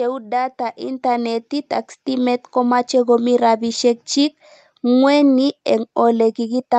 cheu data ,internetit ak stimet komache komii rabishek chik ng'weny eng' ole kikitapan